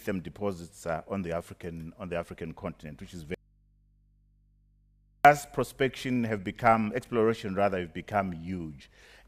lithium deposits on, the African, on the African continent, which is very gas prospection have become, exploration rather, have become huge.